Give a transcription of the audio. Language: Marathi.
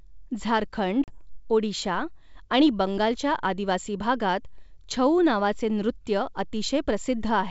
झारखंड, ओडिशा आणि बंगालच्या आदिवासी भागात छऊ नावाचे नृत्य अतिशय प्रसिद्ध आहे.